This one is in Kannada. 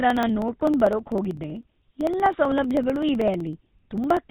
ಕೇಂದ್ರನ ನೋಡ್ಕೊಂಡ್‌ ಬರೋಕ್‌ ಹೋಗಿದ್ದೆ. ಎಲ್ಲ ಸೌಲಭ್ಯಗಳೂ ಇವೆ ಅಲ್ಲಿ, ತುಂಬಾ